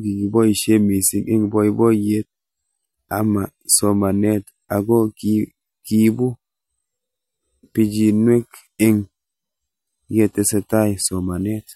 kikipoishe mising' eng' poipoiyet ama somanet ako kiipu pichinwek eng' ye tesetai somanet